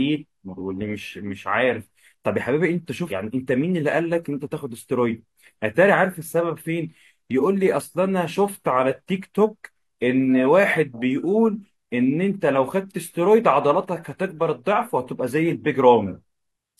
يقول لي مش مش عارف طب يا حبيبي انت شفت يعني انت مين اللي قال لك ان انت تاخد استرويد اتاري عارف السبب فين يقول لي اصل انا شفت على التيك توك ان واحد بيقول ان انت لو خدت استرويد عضلاتك هتكبر الضعف وهتبقى زي البيج رامي